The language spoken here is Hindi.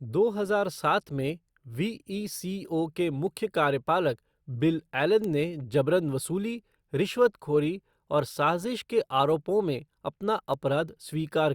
दो हजार सात में, वीईसीओ के मुख्य कार्यपालक बिल एलन ने जबरन वसूली, रिश्वतखोरी और साजिश के आरोपों में अपना अपराध स्वीकार